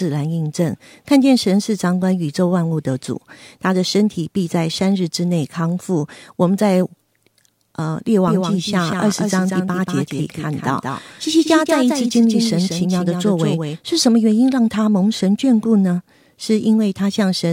然印证，看见神是掌管宇宙万物的主，他的身体必在三日之内康复。我们在呃，《列王记下》二十章第八节可以看到，西西加再一次经历神奇妙的作为。是什么原因让他蒙神眷顾呢？是因为他向神